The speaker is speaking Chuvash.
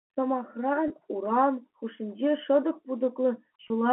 сӑмахран, урам хушшинчи шӑтӑк-путӑклӑ ҫула